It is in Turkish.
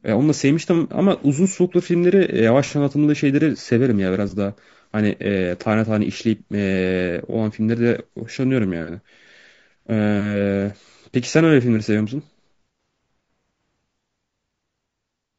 E, onu da sevmiştim ama uzun soluklu filmleri, e, yavaş anlatımlı şeyleri severim ya biraz daha. Hani e, tane tane işleyip e, olan filmleri de hoşlanıyorum yani. E, peki sen öyle filmleri seviyor